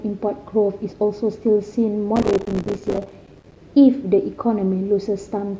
import growth is also still seen moderating this year if the economy loses some